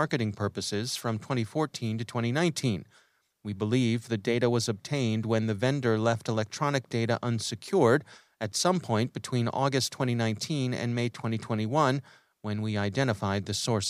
marketing purposes from 2014 to 2019. We believe the data was obtained when the vendor left electronic data unsecured at some point between August 2019 and May 2021 when we identified the source